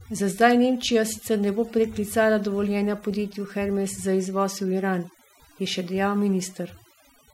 Za zdaj Nemčija sicer ne bo preklicala dovoljenja podjetju Hermes za izvoz v Iran, je še dejal minister.